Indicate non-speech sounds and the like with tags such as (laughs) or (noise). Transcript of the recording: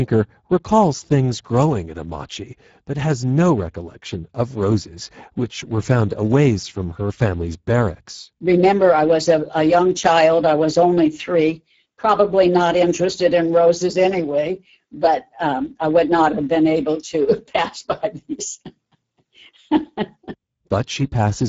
Tinker recalls things growing at Amache, but has no recollection of roses, which were found a ways from her family's barracks. Remember, I was a, a young child, I was only three probably not interested in roses anyway, but um, I would not have been able to (laughs) pass by these. (laughs) but she passes